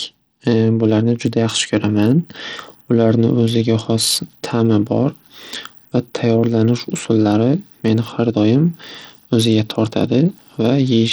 bularni juda yaxshi ko'raman. Ularni o'ziga hos ta'mi bor va tayyorlanish usullari meni har doyim o'ziga tortadi va